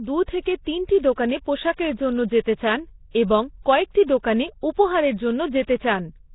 দু থেকে তিনটি দোকানে পোশাকের জন্য যেতে চান এবং কয়েকটি দোকানে উপহারের জন্য যেতে চান৷